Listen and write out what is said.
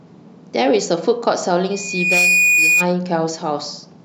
There IS A Food Court Selling Xi Ban behind Cal's House